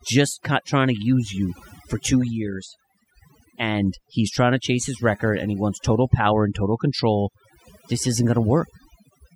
just trying to use you for two years. And he's trying to chase his record and he wants total power and total control. This isn't going to work.